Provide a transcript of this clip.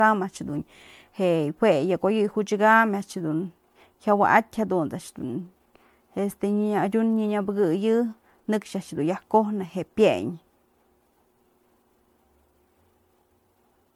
am a'ax dun je'e jue yak oyëy odyëkam a'ax dun jyawa'atyë jadunt's a'ax dun nënya'adyun nënya'abëkëyi nëkxë a'ax dun yajkojnë pyeñ.